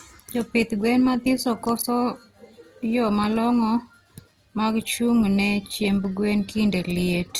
Jopidh gwen mathiso koso yo malongo mag chungne chiemb gwen kinde liet